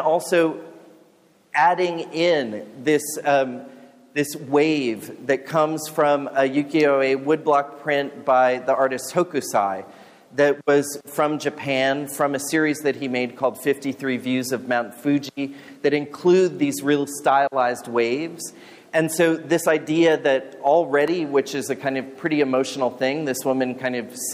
also adding in this. Um, this wave that comes from a ukiyo-e woodblock print by the artist Hokusai that was from Japan, from a series that he made called 53 Views of Mount Fuji that include these real stylized waves. And so, this idea that already, which is a kind of pretty emotional thing, this woman kind of